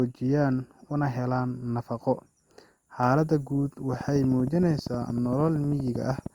qaboojiyaan una helaan nafaqo. Xaalada guud waxay muujinaysaa nolol miyiga ah,